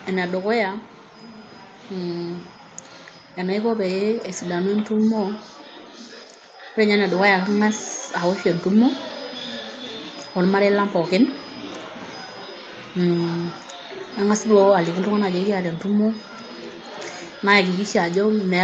ene dukuya mm enaiko pee esidanu entumo, ore nye ene dukuya kang'as awosh entumo ormarei lang'pookin mm, nang'as duo aliki iltung'anak ajo kiata entumo, naikikisha ajo